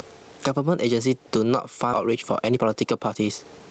government agency do not fund outreach for any political parties